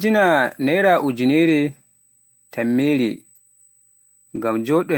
majjina naira ujinere tammere ngam joonde